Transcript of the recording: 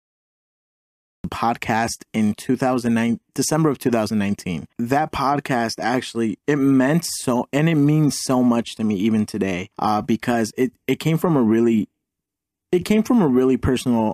podcast in 2009, December of 2019. That podcast actually, it meant so, and it means so much to me even today uh, because it, it came from a really, it came from a really personal